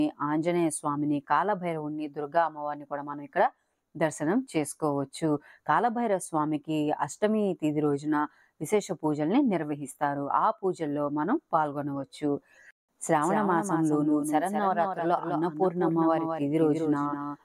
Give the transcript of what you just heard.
ఆంజనేయ స్వామిని కాలభైరవుణ్ణి దుర్గా అమ్మవారిని కూడా మనం ఇక్కడ దర్శనం చేసుకోవచ్చు కాలభైరవ స్వామికి అష్టమి తేదీ రోజున విశేష పూజల్ని నిర్వహిస్తారు ఆ పూజల్లో మనం పాల్గొనవచ్చు శ్రావణ మాసంలోను శరన్నవరాత్రుల్లో అన్నపూర్ణ అమ్మవారి తిది రోజున